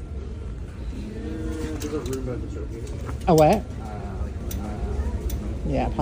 A what? Uh, like a yeah, probably